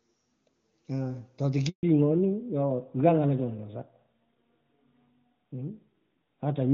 Tori kiling’oni, ghaa ng’alechona kapsaa. Ata